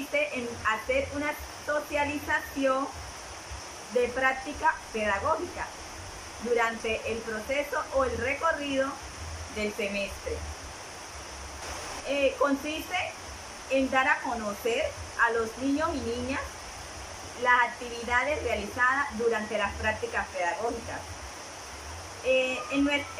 en hacer una socialización de práctica pedagógica durante el proceso o el recorrido del semestre. Eh, consiste en dar a conocer a los niños y niñas las actividades realizadas durante las prácticas pedagógicas. Eh, en,